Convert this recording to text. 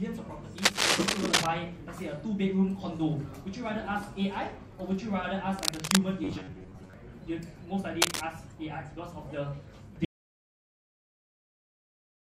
of properties if you want to buy, let's say, a two bedroom condo? Would you rather ask AI or would you rather ask like a human agent? You most likely ask AI because of the